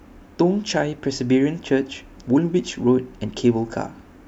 Toong Chai Presbyterian Church Woolwich Road and Cable Car